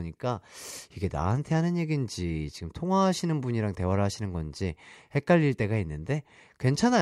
보니까 이게 나한테 하는 얘기인지 지금 통화하시는 분이랑 대화를 하시는 건지 헷갈릴 때가 있는데 괜찮아요.